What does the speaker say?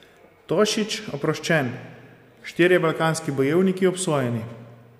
Tošić oproščen, štirje balkanski bojevniki obsojeni.